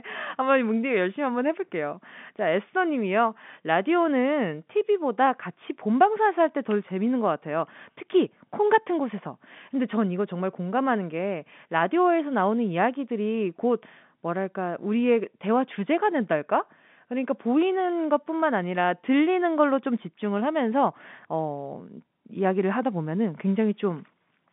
한번 뭉디 열심히 한번 해볼게요. 자 에스더님이요 라디오는 TV보다 같이 본방사수 할때 덜 재밌는 것 같아요. 특히 콩 같은 곳에서. 근데 전 이거 정말 공감하는 게 라디오에서 나오는 이야기들이 곧 뭐랄까 우리의 대화 주제가 된달까? 그러니까 보이는 것뿐만 아니라 들리는 걸로 좀 집중을 하면서 어 이야기를 하다 보면은 굉장히 좀